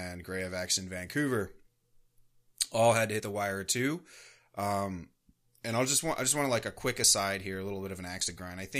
and Graovac's in Vancouver all had to hit the wire too. Um, and I'll just want I just want to like a quick aside here, a little bit of an axe to grind. I